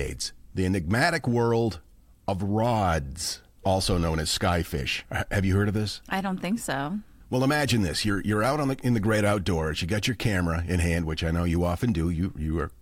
the enigmatic world of rods, also known as skyfish. Have you heard of this? I don't think so. Well, imagine this: you're you're out on the, in the great outdoors. You got your camera in hand, which I know you often do. You you are